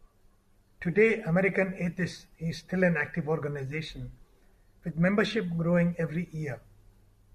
Today American Atheists is still an active organization with membership growing every year.